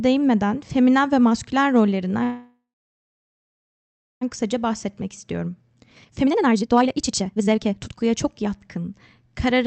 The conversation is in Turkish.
değinmeden feminen ve maskülen rollerinden kısaca bahsetmek istiyorum. Feminen enerji doğayla iç içe ve zevke, tutkuya çok yatkın, karar